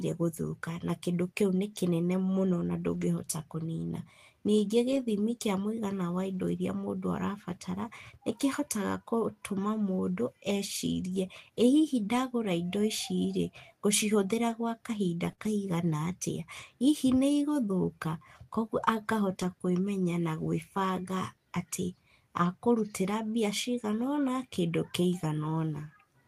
gũthũka na kĩndũ kĩu nĩ kĩnene mũno na ndũngĩhota kũnina. Ningĩ gĩthimi kĩa mũigana wa indo iria mũndũ arabatara, nĩkĩhotaga kũtũma mũndũ ecirie, ĩ hihi ndagũra indo ici-rĩ, ngũcihũthĩra gwa kahinda kaigana atĩa, hihi nĩ igũthũka, kuogo akahota kwĩmenya na gwĩbanga atĩ akũrutĩra mbia cigana ũna, kĩndũ kĩigana ũna.